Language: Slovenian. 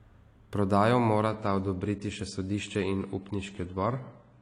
Prodajo morata odobriti še sodišče in upniški odbor.